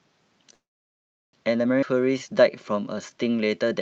an American tourist died from a sting later